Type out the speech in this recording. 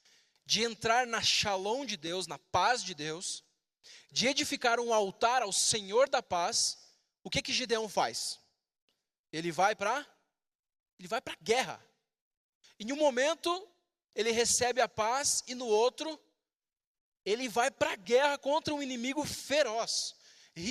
de entrar na Shalom de Deus, na paz de Deus, de edificar um altar ao Senhor da paz, o que que Gideão faz? Ele vai para ele vai para guerra. Em um momento ele recebe a paz e no outro ele vai para a guerra contra um inimigo feroz